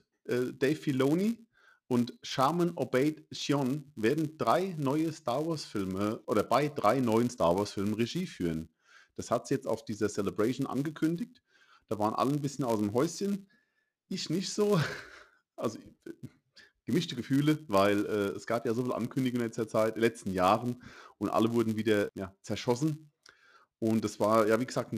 äh, Dave Filoni und Shaman Obeid Shion werden drei neue Star Wars-Filme oder bei drei neuen Star Wars-Filmen Regie führen. Das hat sie jetzt auf dieser Celebration angekündigt. Da waren alle ein bisschen aus dem Häuschen. Ich nicht so. Also gemischte Gefühle, weil äh, es gab ja so viele Ankündigungen in letzter Zeit, in den letzten Jahren und alle wurden wieder ja, zerschossen. Und das war, ja, wie gesagt, ein